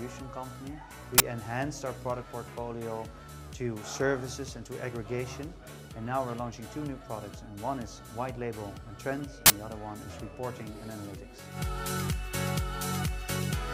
company. We enhanced our product portfolio to services and to aggregation. And now we're launching two new products, and one is white label and trends, and the other one is reporting and analytics.